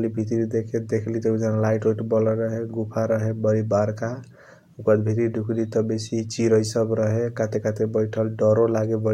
भीतर देखे गेल रहली त उजान । लाइट ओइएट बारल रहे गुफा रहे बारी बरका उके बाद भीतर दु कलगी त बेसी चिरई सब रहे काटे काटे बैठाल दरों लगे बारी